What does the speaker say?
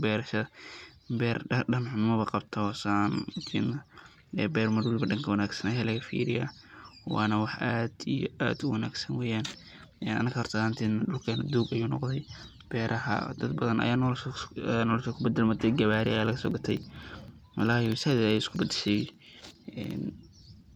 beerasha, beer dan xum maba qabto, beer mar walbo danka wanagsan ayaa laga fiiriya, waana wax aad iyo aad uwanagsan weeyan, anaga ahaanteyna dulkeena doog ayuu noqde, beeraha dad badan ayaa noloshooda kubadalmate gawaari ayaa laga soo gate, walahi sait ayeey isku badashay